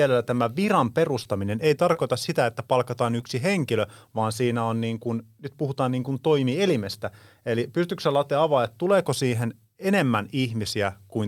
tämä viran perustaminen ei tarkoita sitä, että palkataan yksi henkilö, vaan siinä on niin kuin, nyt puhutaan niin kuin toimielimestä. Eli pystytkö sä Late avaa, että tuleeko siihen enemmän ihmisiä kuin